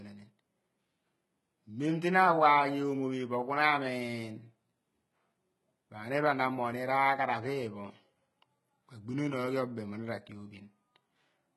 ni nin mem di na awaghi omo iphen pho ku na amin ma aniir pho ana amoghni raghara pho iphen pho ku agbinun oghi obem mo na ra ki